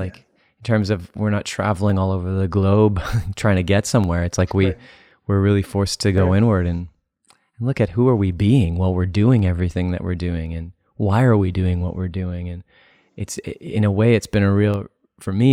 like yeah. in terms of we're not traveling all over the globe trying to get somewhere. It's like we right. we're really forced to go right. inward and, and look at who are we being while we're doing everything that we're doing and why are we doing what we're doing and it's in a way it's been a real for me